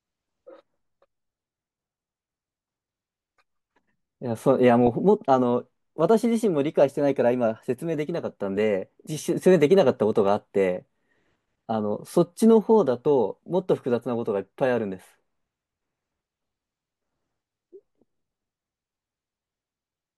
いや、そう、いや、もう、も、あの、私自身も理解してないから今説明できなかったんで、実説明できなかったことがあって、あの、そっちの方だと、もっと複雑なことがいっぱいあるんです。